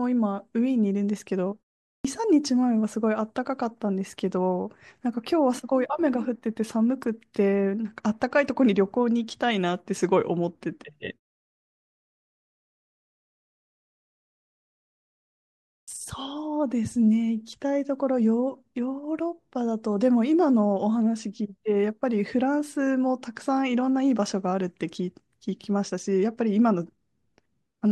も今、ウィーンにいるんですけど、3日前はすごい暖かかったんですけど、なんか今日はすごい雨が降ってて寒くって、なんか暖かいとこに旅行に行きたいなってすごい思ってて。そうですね。行きたいところ、ヨー、ヨーロッパだと、でも今のお話聞いて、やっぱりフランスもたくさんいろんないい場所があるって聞い、聞きましたし、やっぱり今の